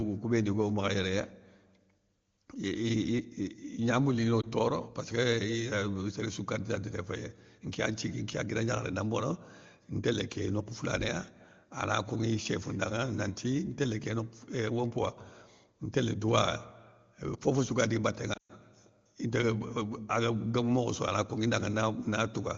kou kou béni go makha yéré ya, igna mouli ino toro, passkeu iyeu séréssou kardidantité féyé, nké yan nthigui nké ya guida gnakharé na mbono, ntélé ké nokhou foulané ya, ana konŋi i chéfou ndanŋa, nanti ntélé ké nokhou wompouwa, ntélé douwaya, fofossou gadi mbaténŋa, inte ague gomo mokhossou ana konŋi danŋa na na touga,